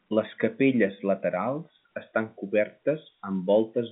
Les capelles laterals estan cobertes amb voltes